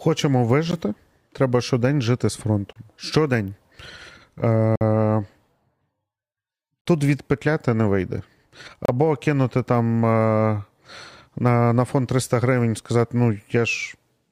Хочемо вижити. Треба щодень жити з фронтом. Щодень. Е, Тут відпетляти не вийде. Або кинути там е, на на фонд 300 гривень сказати: ну, я ж